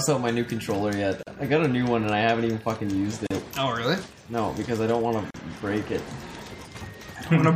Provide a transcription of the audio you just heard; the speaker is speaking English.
out my new controller yet. I got a new one and I haven't even fucking used it. Oh, really? No, because I don't want to break it. I'm